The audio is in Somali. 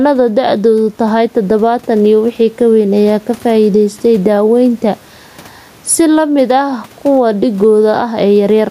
da'doodu tahay tadhawatan iyo wixii ka weyn ayaa ka faa'iideystey daawaynta adjuvant si la mid ah kuwa dhiggooda ah ee yaryar.